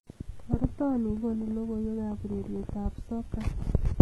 toreton gonun logoywek am ureryet at soka